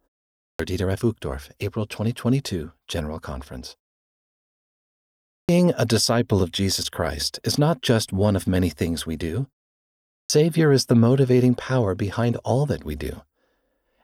Elder Dieter F. Uchtdorf, April 2022, General Conference. Being a disciple of Jesus Christ is not just one of many things we do. Savior is the motivating power behind all that we do.